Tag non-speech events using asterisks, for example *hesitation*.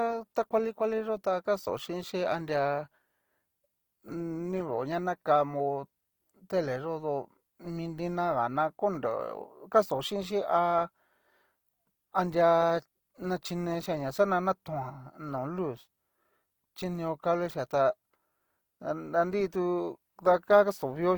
ta kuali kuali yó, ta kasto chinxhi anria *hesitation* nrivao ña nakamo tele yoó dó mi dinaga na kastó xhinxhi anria na chinechia ña xa ña natoan no luz chineo cable xia ta nanritu d kasto vio